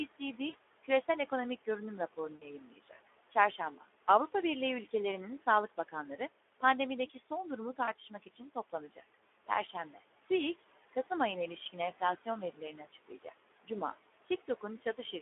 OECD küresel ekonomik görünüm raporunu yayımlayacak. Çarşamba, Avrupa Birliği ülkelerinin sağlık bakanları pandemideki son durumu tartışmak için toplanacak. Perşembe, TÜİK, Kasım ayına ilişkin enflasyon verilerini açıklayacak. Cuma, TikTok'un çatı